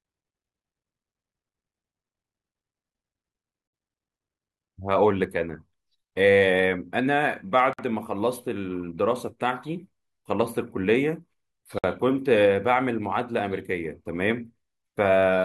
هقول لك انا آه، انا بعد ما خلصت الدراسة بتاعتي خلصت الكلية فكنت آه، بعمل معادلة امريكية تمام